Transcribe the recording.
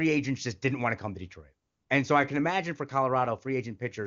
agents just didn't want to come to Detroit. And so I can imagine for Colorado, free agent pitchers